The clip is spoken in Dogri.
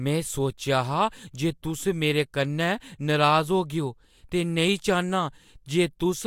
मैं सोचेआ हा जे तुस मेरे कन्नै नराज होगेओ ते नेईं चाह्न्नां जे तुस